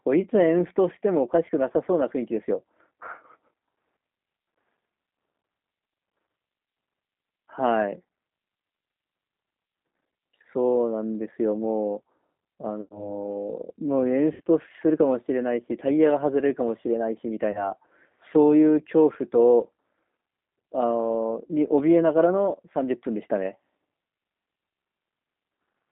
こう、いつエンストしてもおかしくなさそうな雰囲気ですよ。はい。そうなんですよ。もう、あのーもうエントするかもしれないし、タイヤが外れるかもしれないし、みたな、そういう恐怖と、あの、に怯えながらの30分でしたね。